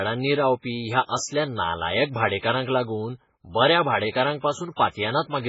बिराडांनी रावपी ह्या असल्या नालायक भाडेकारांक लागून बऱ्या भाडेकारांक पासून पातयेनात मागीर